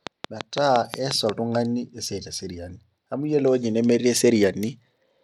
metaa iyas oltung'ani esiai iserian amu iyiolo eweji nemetii eseriani